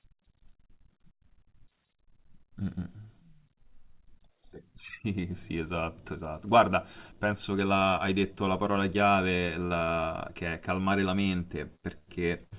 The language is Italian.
Mm, mm. Sì, sì, esatto, esatto. Guarda, penso che la- hai detto la parola chiave, la- che è calmare la mente, perché